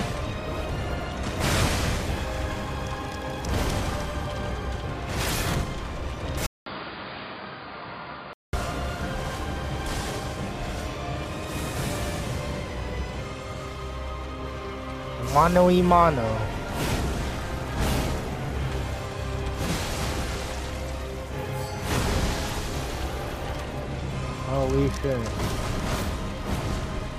Mano, e mono. Holy shit.